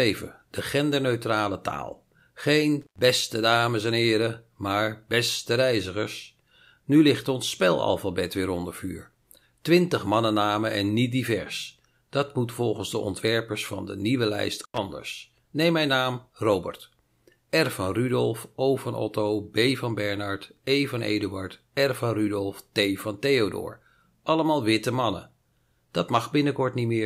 geschreven, de genderneutrale taal. Geen beste dames en heren, maar beste reizigers. Nu ligt ons spelalfabet weer onder vuur. Twintig mannennamen en niet divers. Dat moet volgens de ontwerpers van de nieuwe lijst anders. Neem mijn naam Robert. R van Rudolf, O van Otto, B van Bernard, E van Eduard, R van Rudolf, T van Theodor. Allemaal witte mannen. Dat mag binnenkort niet meer.